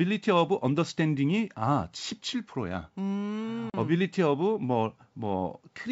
어빌리티 오브 언더스탠딩이 아 17%야. 어빌리티 오브 뭐뭐